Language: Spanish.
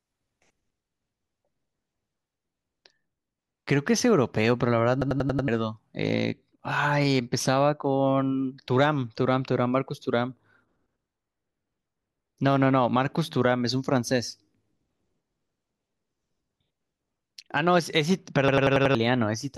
Creo que es europeo, pero la verdad no recuerdo. Eh, ay, empezaba con Turam, Turam, Turam, Marcus Turam. No, no, no, Marcus Turam es un francés. Ah, no, es, es it- perdón, italiano, es